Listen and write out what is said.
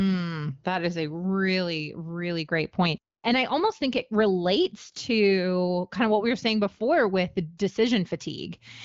Mm, that is a really, really great point. And I almost think it relates to kind of what we were saying before with decision fatigue.